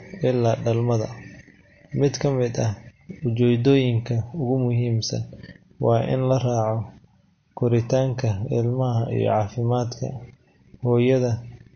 illaa dhalmada. Mid ka mid ah ujeedooyinka ugu muhiimsan waa in la raaco koritaanka ilmaha iyo caafimaadka hooyada,